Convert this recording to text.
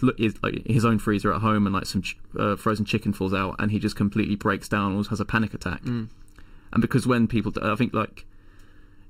is like his own freezer at home, and like some ch- uh, frozen chicken falls out, and he just completely breaks down, almost has a panic attack. Mm. And because when people, I think like